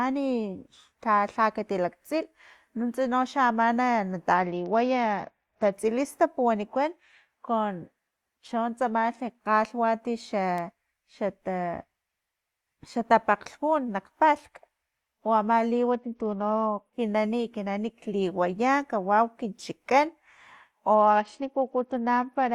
tsamani ni lha lha katilaktsil nuntsa noxa ama nata liwaya tatsilistap wanikan con chontsamalhi kgalhwat xa- xata- xatapakglhjun nak palhk o ama na liwat liwat untuno ekinan nik liwaya kawau kinchikan o axni kukutuna para